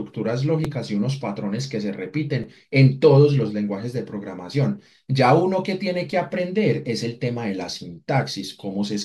estructuras lógicas y unos patrones que se repiten en todos los lenguajes de programación. Ya uno que tiene que aprender es el tema de la sintaxis, cómo se